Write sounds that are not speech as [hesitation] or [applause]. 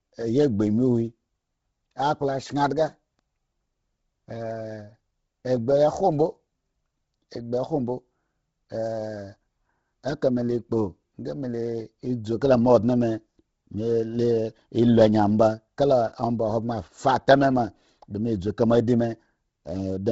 ayi kpo ami uhuhi akpla shaa adga [hesitation] egba hwo mbo egba hwo mbo [hesitation] eka me la kpo nha me la dzu kamo odueme mele elu agin moba kala ouba ahogbren fa taare ma de me dzuka moddina edime